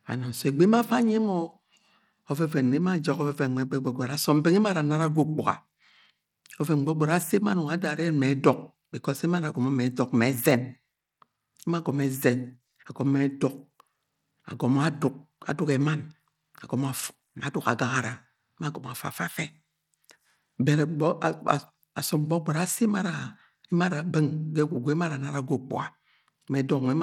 ẹgbẹ emo afa anyi emo ọvẹvẹn ne emo ajẹgẹ ọvẹvẹn nwe gbọgbọri asọm bẹng emo ara ma ẹdọk because emo ara agọmo ma ẹdọk ma ẹzẹn emo agọmọ ẹzẹn agọmọ ẹdọk agọmọ aduk aduk ẹmann agọmọ afu ma aduk agagara emo agọmọ afu ma afa afẹ, bet asọm gbọgbọri asi emo ara emo ara bẹng ga ẹgwugwu emo ara anara ga ukpuga ma ẹdọk nwẹ emo